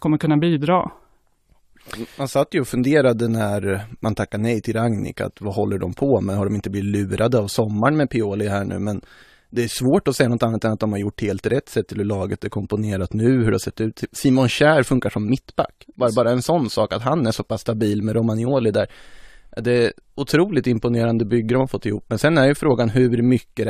kommer kunna bidra. Man satt ju och funderade när man tackade nej till Ragnik, att vad håller de på med? Har de inte blivit lurade av sommaren med Pioli här nu? Men det är svårt att säga något annat än att de har gjort helt rätt sätt till hur laget är komponerat nu, hur det har sett ut. Simon Kjär funkar som mittback. Bara, bara en sån sak, att han är så pass stabil med Romagnoli där. Det är otroligt imponerande bygge de har fått ihop. Men sen är ju frågan hur mycket det